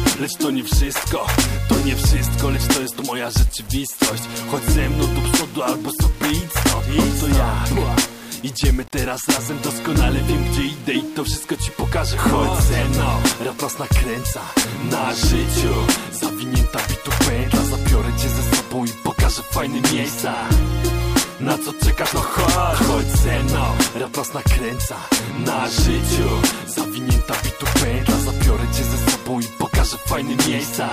Lecz to nie wszystko, to nie wszystko Lecz to jest moja rzeczywistość Chodź ze mną do przodu albo sobie idź stąd I no to jak? Idziemy teraz razem, doskonale wiem gdzie idę i to wszystko ci pokażę Chodź ze mną, rap nas nakręca na życiu zawinięta bitu pętla Zabiorę cię ze sobą i pokażę fajne miejsca na co czekasz? No chodź, chodź ze mną Rap nas nakręca na życiu Zawinięta bitu pętla Zabiorę cię ze sobą i pokażę fajne miejsca